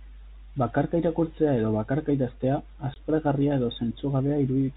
Bakarka irakurtzea edo bakarka idaztea, aspergarria edo zentzugabea iruditzen